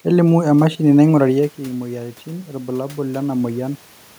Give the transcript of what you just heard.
kelimu emashini naingurarieki imoyiaritin irbulabol lena moyian